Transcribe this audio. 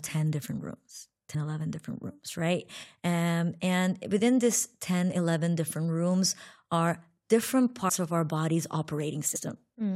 10 different rooms. 10 11 different rooms right um, and within this 10 11 different rooms are different parts of our body's operating system mm.